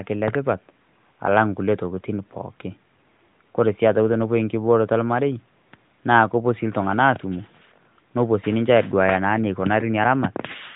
oletipat alang inkulie pookin kore sii aitoki tenepuoi enkibooroto ormarei naa kepuo sii iltung'anak aatumo nepuo sii adua eneikunare eramat